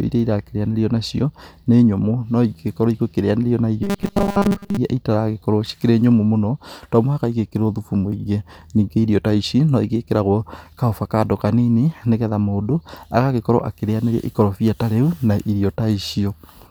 iria irakĩrĩyanĩrio nacio nĩ nyũmũ, no ingĩgĩkorwo igũkĩrĩanĩrio na irio ingĩ ta waru, iria itaragĩkorwo cikĩrĩ nyũmũ mũno, to mũhaka igĩkĩrwo thubu mũingĩ. Ningĩ irio ta ici no igĩkĩragwo ka ovacado kanini, nĩ getha mũndũ agagĩkorwo akĩrĩyaniria ikorobia ta rĩu na irio ta icio.